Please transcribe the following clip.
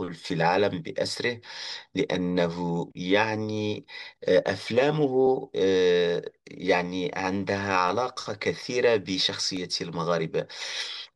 في العالم بأسره لأنه يعني آه، أفلامه آه، يعني عندها علاقة كثيرة بشخصية المغاربة